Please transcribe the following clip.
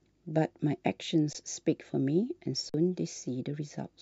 but my actions speak for me and soon they see the results